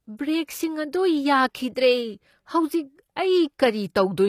ꯕ꯭ꯔꯦꯛꯁꯤꯡ ꯑꯗꯨ ꯌꯥꯈꯤꯗ꯭ꯔꯦ꯫ ꯍꯧꯖꯤꯛ ꯑꯩ ꯀꯔꯤ ꯇꯧꯗꯣꯏꯅꯣ?